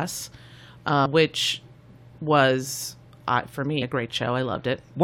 Class, uh, which was uh, for me a great show. I loved it. One